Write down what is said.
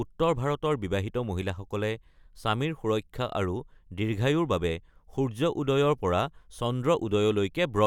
উত্তৰ ভাৰতৰ বিবাহিত মহিলাসকলে স্বামীৰ সুৰক্ষা আৰু দীৰ্ঘায়ুৰ বাবে সূৰ্য্য উদয়ৰ পৰা চন্দ্ৰ উদয়লৈকে